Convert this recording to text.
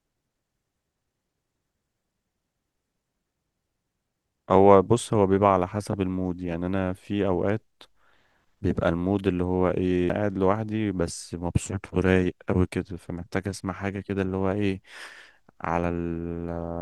هو بص هو بيبقى على حسب المود يعني انا في اوقات بيبقى المود اللي هو ايه قاعد لوحدي بس مبسوط ورايق قوي كده فمحتاج اسمع حاجه كده اللي هو ايه على ال...